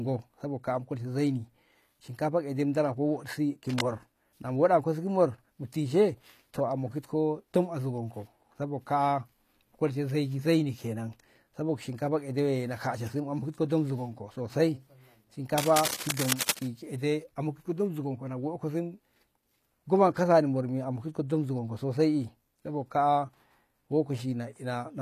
ngo sabo ki zaini shinkafa ki ede mu dolonko ki mor na mu waɗan ko si ki mor to mu tishe to a mokin ko dom zugonko sabo kaa'a mu kolshe zaini kenan shinkafa ki ede mu hashe si mokin ko dom zugon ko sosai shinkafa ki ede a mokin ko dom zugonko ngo ba kasani mor a mokin ko dom zugonko sosai sabo kaa'a lokaci a